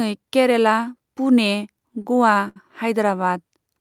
Kerala, Pune, Goa, Hyderabad